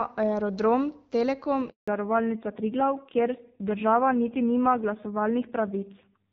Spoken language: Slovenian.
Aerodrom, Telekom Zavarovalnica Triglav, kjer država niti nima glasovalnih pravic.